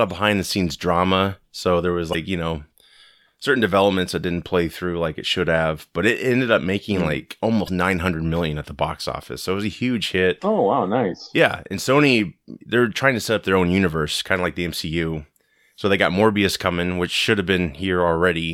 of behind the scenes drama, so there was like you know certain developments that didn't play through like it should have, but it ended up making hmm. like almost 900 million at the box office. So it was a huge hit. Oh, wow, nice. Yeah, and Sony they're trying to set up their own universe, kind of like the MCU. So they got Morbius coming, which should have been here already,